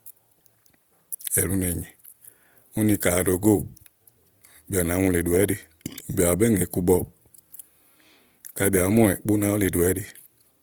elí ú ne nyì úni ka ò òlò góò bìà nà mi wùlì ɖòwɛ ɛ́ɖi bìà bù bé ŋe iku bɔ kayi bìà bùú mùwɛ̀ bú nàá wulì ɖòwɛɛ́ɖi